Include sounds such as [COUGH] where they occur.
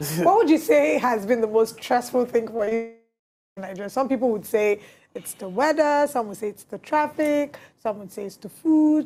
[LAUGHS] what would you say has been the most stressful thing for you Nigeria? Some people would say it's the weather, some would say it's the traffic, some would say it's the food.